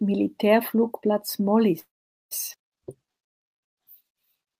Militärflugplatz Mollis.